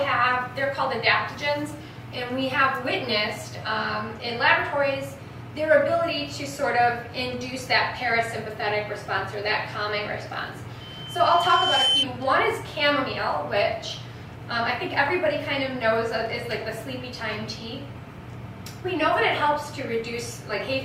have, they're called adaptogens, and we have witnessed um, in laboratories their ability to sort of induce that parasympathetic response or that calming response. So I'll talk about a few. One is chamomile, which um, I think everybody kind of knows of, is like the sleepy time tea. We know that it helps to reduce like hay